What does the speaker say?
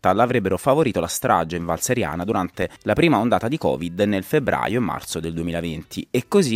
avrebbero favorito la strage in valseriana durante la prima ondata di Covid nel febbraio e marzo del 2020 e così